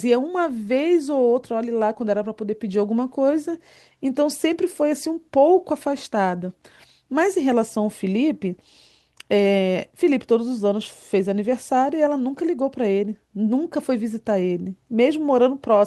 uma vez ou outra, olha lá, quando era para poder pedir alguma coisa. Então sempre foi assim um pouco afastada. Mas em relação ao Felipe, é, Felipe todos os anos fez aniversário e ela nunca ligou para ele, nunca foi visitar ele, mesmo morando